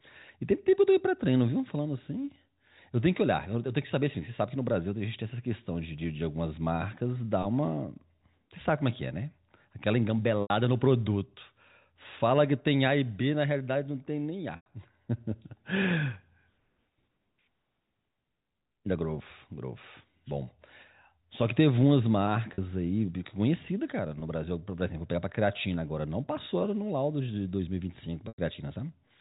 E tem tempo eu tomei pré-treino, viu? Falando assim, eu tenho que olhar, eu, eu tenho que saber assim, você sabe que no Brasil a gente tem essa questão de, de, de algumas marcas dar uma... Você sabe como é que é, né? Aquela engambelada no produto. Fala que tem A e B, na realidade não tem nem A. Da Growth, Growth. Bom. Só que teve umas marcas aí, que conhecida, cara, no Brasil. Por exemplo, vou pegar pra creatina agora. Não passou no laudo de 2025 pra creatina, sabe?